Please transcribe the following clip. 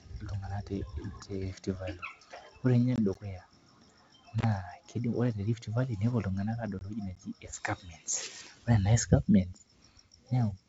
ltunganak ore nye dukuya ore terift valley nepuo ltunganak adol entoki naji escapement